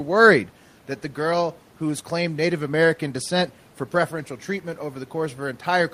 worried that the girl who's claimed Native American descent for preferential treatment over the course of her entire